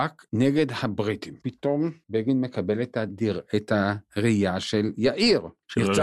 נגד הבריטים. פתאום בגין מקבל את, הדיר, את הראייה של יאיר, שנרצח